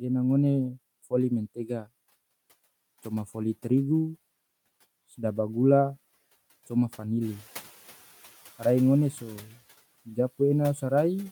gena ngone foli mentega, coma foli trigu sedaba gula coma fanili, rai ngone so japu ena sorai,